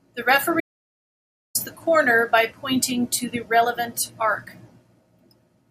The referee the corner by pointing to the relevant arc.